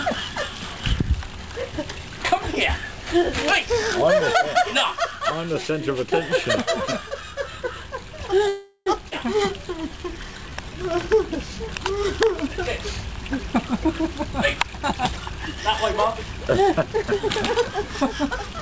Come here. Hey! I'm no. I'm the centre of attention. hey. That way, Mark.